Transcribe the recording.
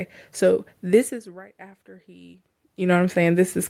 so this is right after he, you know what I'm saying? This is coming